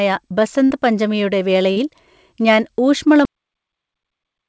ബസന്ത് പഞ്ചമിയുടെ വേളയിൽ ഞാൻ ഊഷ്മളമായ